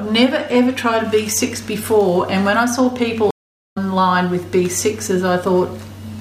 I've never ever tried a B6 before and when I saw people online with B6s I thought